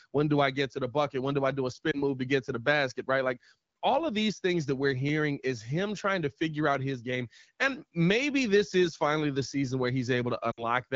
When do I get to the bucket? When do I do a spin move to get to the basket? Right? Like all of these things that we're hearing is him trying to figure out his game. And maybe this is finally the season where he's able to unlock